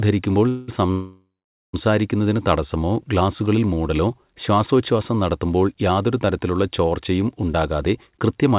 ധരിക്കുമ്പോൾ സംസാരിക്കുന്നതിന് തടസ്സമോ, ഗ്ലാസ്സുകളിൽ മൂടലോ, ശ്വാസോഛ്വാസം നടത്തുമ്പോൾ യാതൊരു തരത്തിലുമുള്ള ചോർച്ചയും ഉണ്ടാകാതെ കൃത്യമായി